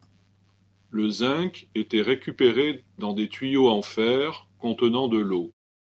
Le zinc était récupéré dans des tuyaux en fer contenant de l'eau.